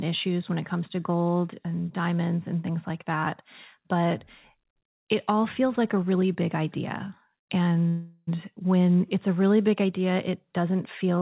issues when it comes to gold and diamonds and things like that. But it all feels like a really big idea. And when it's a really big idea, it doesn't feel